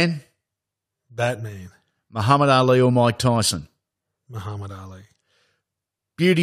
Batman. Muhammad Ali or Mike Tyson? Muhammad Ali. Beauty